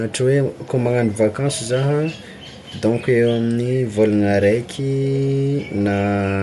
hoe kô magnano vakansy zah dônko eo amin'ny vôlana araiky na